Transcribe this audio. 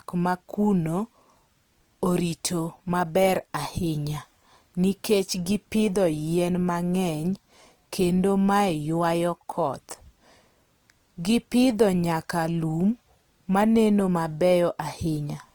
makuno orito maber ahinya, nikech gipidho yien mang'eny kendo mae ywayo koth. Gipidho nyaka lum maneno mabeyo ahinya